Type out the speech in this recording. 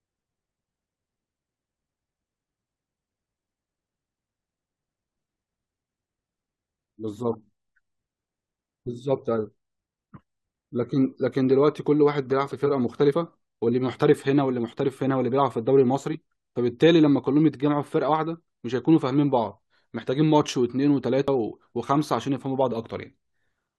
بالظبط بالظبط لكن لكن دلوقتي كل واحد بيلعب في فرقه مختلفه واللي محترف هنا واللي محترف هنا واللي بيلعب في الدوري المصري فبالتالي لما كلهم يتجمعوا في فرقه واحده مش هيكونوا فاهمين بعض محتاجين ماتش واثنين وثلاثه و- وخمسه عشان يفهموا بعض اكتر يعني